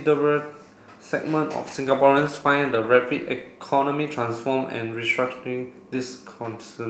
considerable segment of Singaporeans find the rapid economic transform and restructuring disconcerting